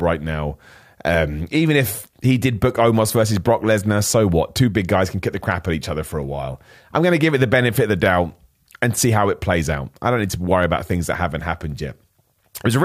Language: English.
right now. Um, even if he did book Omos versus Brock Lesnar, so what? Two big guys can kick the crap at each other for a while. I'm going to give it the benefit of the doubt and see how it plays out. I don't need to worry about things that haven't happened yet. It was a